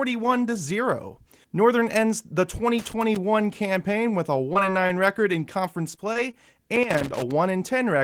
41 to 0. Northern ends the 2021 campaign with a 1 9 record in conference play and a 1 10